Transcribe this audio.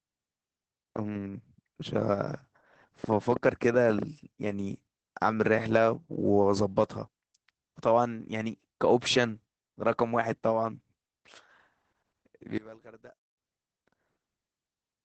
أم، مش ه- فبفكر كده ال- يعني اعمل رحلة واظبطها طبعا يعني كاوبشن رقم واحد طبعا بيبقى الغردقة